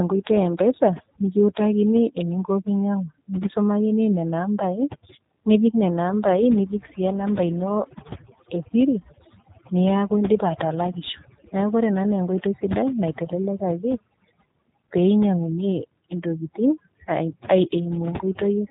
enkoitoi e empesa kiutakini einko peinyangishore isumakini nona ambai nipik nona ambai nipiki siyie enamba ino e pin neaku indipa atalakisho, neaku ore ena naa enkoitoi sida naiteleliaki peinyangunyie ntokitin aidimie enkoitoi